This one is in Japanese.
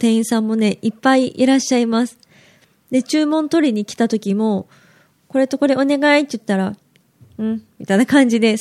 店員さんもねいっぱいいらっしゃいます。で注文取りに来た時もこれとこれお願いって言ったらうんみたいな感じで